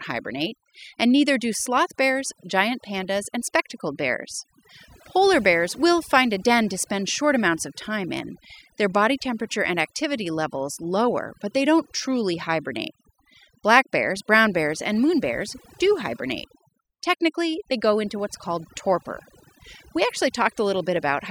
hibernate, and neither do sloth bears, giant pandas, and spectacled bears. Polar bears will find a den to spend short amounts of time in, their body temperature and activity levels lower, but they don't truly hibernate. Black bears, brown bears, and moon bears do hibernate. Technically, they go into what's called torpor. We actually talked a little bit about